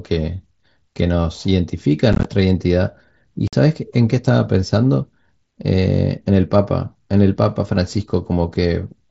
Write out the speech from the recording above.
Que, que nos identifica nuestra identidad. ¿Y sabes qué- en qué estaba pensando? Eh, en el Papa, en el Papa Francisco, como que